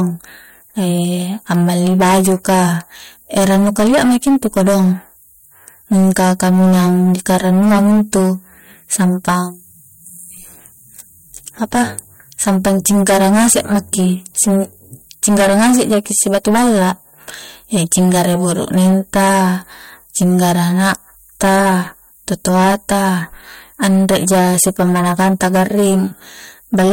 ammali baju ka e rannu kalia maki intu kodong, mingka kaminang dikarannuang intu sampang apa sampang cinggara ngasek maki-cinggara ngasek jaki si batu balla e cinggara burukneng ta, cinggara anak ta, tutoa ta, anre ja si pammanakang ta garring ballo